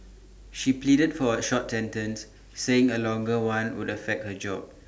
she pleaded for A short sentence saying A longer one would affect her job